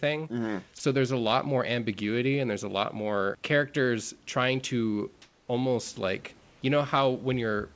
anything. Mm-hmm. So there's a lot more ambiguity and there's a lot more characters trying to almost like you know how when you're